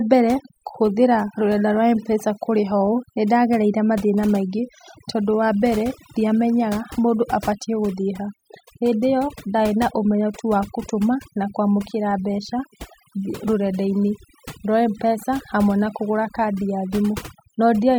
mbere kũhũthĩra rũrenda rwa M-PESA kũrĩha ũũ nĩ ndagereire mathĩna maingĩ, tondũ wa mbere ndiamenyaga mũndũ abatiĩ gũthiĩ ha. Hĩndĩ ĩyo ndarĩ na ũmenyo tu wa gũtũma na kũamũkĩra mbeca rurenda-ĩnĩ rwa M-PESA hamwe na kũgũra kandi ya thimũ, no ndiarĩ